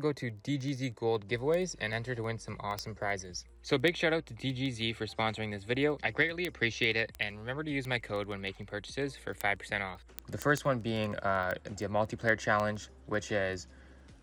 go to DGZ Gold giveaways and enter to win some awesome prizes. So big shout out to DGZ for sponsoring this video. I greatly appreciate it and remember to use my code when making purchases for 5% off. The first one being uh, the multiplayer challenge, which is